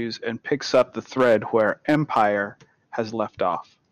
and picks up the thread where "Empire" has left off.